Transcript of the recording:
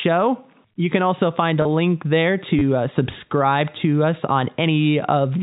You can also find a link there to uh, subscribe to us on any of